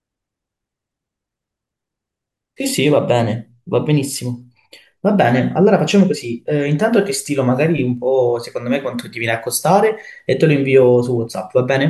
Sì, sì, va bene, va benissimo. Va bene, allora facciamo così. Eh, intanto ti stilo magari un po', secondo me, quanto ti viene a costare e te lo invio su WhatsApp, va bene?